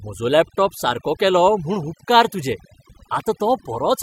म्हजो लॅपटॉप सारको केलो म्हूण उपकार तुजे. आतां तो बरो